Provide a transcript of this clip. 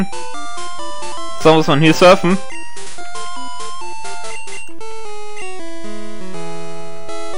So muss man hier surfen.